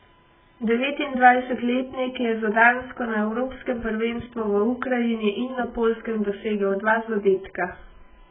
Devetindvajsetletnik je za Dansko na evropskem prvenstvu v Ukrajini in na Poljskem dosegel dva zadetka.